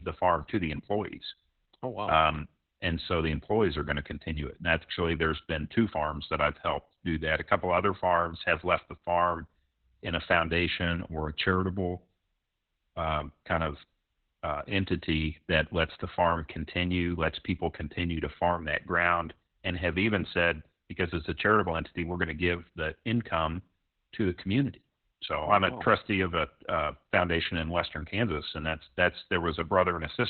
the farm to the employees. Oh wow! Um, and so the employees are going to continue it. And actually, there's been two farms that I've helped do that. A couple other farms have left the farm in a foundation or a charitable um, kind of uh, entity that lets the farm continue, lets people continue to farm that ground, and have even said because it's a charitable entity, we're going to give the income to the community. So oh, I'm a trustee of a uh, foundation in Western Kansas, and that's that's there was a brother and a sister.